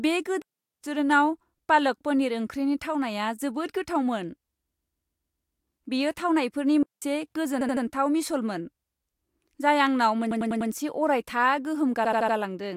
बे गोदान रेस्टुरेन्टआव पालक पनीर ओंख्रिनि थावनाया जोबोद गोथावमोन, बेयो थावनायफोरनि मोनसे गोजोनथाव मिसलमोन, जाय आंनाव मोनसे अरायथा गोहोम गालांदों।